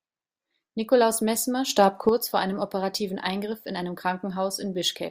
Nikolaus Messmer starb kurz vor einem operativen Eingriff in einem Krankenhaus in Bischkek.